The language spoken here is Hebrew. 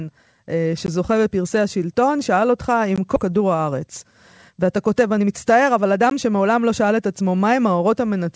אה, שזוכה בפרסי השלטון, שאל אותך אם כל כדור הארץ. ואתה כותב, אני מצטער, אבל אדם שמעולם לא שאל את עצמו מה מהם האורות